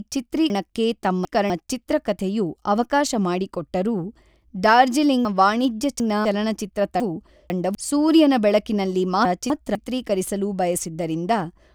ಚಿತ್ರೀಕರಣಕ್ಕೆ ತಮ್ಮ ಚಿತ್ರಕಥೆಯು ಅವಕಾಶ ಮಾಡಿಕೊಟ್ಟರೂ, ಡಾರ್ಜಿಲಿಂಗ್‌ನ ವಾಣಿಜ್ಯ ಚಲನಚಿತ್ರ ತಂಡವು ಸೂರ್ಯನ ಬೆಳಕಿನಲ್ಲಿ ಮಾತ್ರ ಚಿತ್ರೀಕರಿಸಲು ಬಯಸಿದ್ದರಿಂದ,